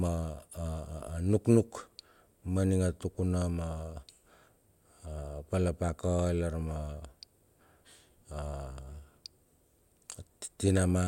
ma a a nuknuk. Ma ninga tukuna ma palapaka lar ma a a tinama